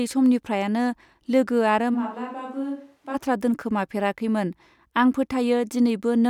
समनिफ्रयानो लोगो आरो माब्लाबाबो बाथ्रादोनखोमा फेराखैमोन आं फोथायो दिनैबो